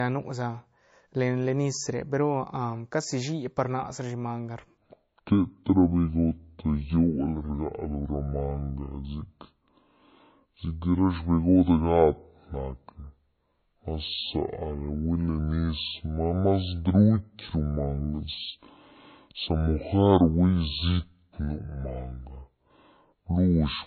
nu sa le- len nis re pe ru casi huishi pa rnas rashi manga queta ra bijot rlliol rga ro ra manga sic- sic ra sbijot gat nac ne mas hui len nis ma- mas ndruit ru manga sa mojar hui siit nu manga blush